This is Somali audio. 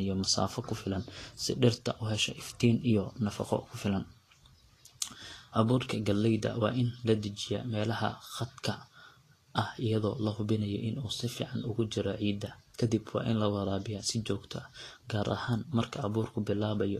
masaafo ku filan si dhirta u hesho iftiin iyo nafaqo ku filan. Abuurka galleyda waa in la dajiyaa meelaha khadadka ah iyadoo la hubinayo in uu si fiican ugu jiro ciidda. Kadib waa in la waraabiyaa si joogto ah, gaar ahaan marka abuurku bilaabayo